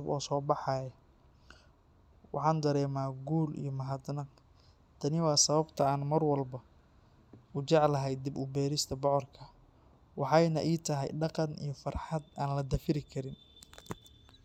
oo soo baxay, waxaan dareemaa guul iyo mahadnaq. Tani waa sababta aan mar walba u jeclahay dib u beerista bocorka, waxayna ii tahay dhaqan iyo farxad aan la dafiri karin.